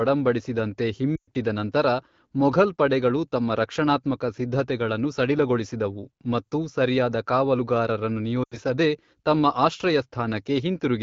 ಒಡಂಬಡಿಸಿದಂತೆ ಹಿಮ್ಮೆಟ್ಟಿದ ನಂತರ, ಮೊಘಲ್ ಪಡೆಗಳು ತಮ್ಮ ರಕ್ಷಣಾತ್ಮಕ ಸಿದ್ಧತೆಗಳನ್ನು ಸಡಿಲಗೊಳಿಸಿದವು ಮತ್ತು ಸರಿಯಾದ ಕಾವಲುಗಾರರನ್ನು ನಿಯೋಜಿಸದೆ ತಮ್ಮ ಆಶ್ರಯಸ್ಥಾನಕ್ಕೆ ಹಿಂತಿರುಗಿದವು.